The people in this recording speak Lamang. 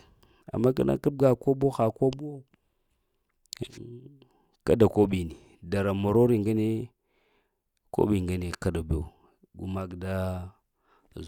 Amma k ɗakəna kabga koɓo ha koɓuwo kada koɓi ni, dara marori ŋani koɓi ŋane kada bewo go mak ɗa